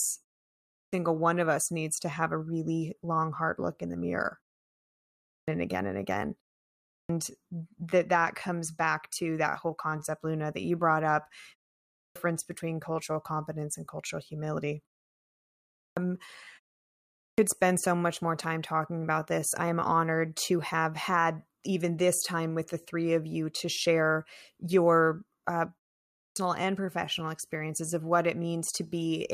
single one of us needs to have a really long hard look in the mirror and again and again and that that comes back to that whole concept luna that you brought up difference between cultural competence and cultural humility um, could spend so much more time talking about this i am honored to have had even this time with the three of you to share your uh, personal and professional experiences of what it means to be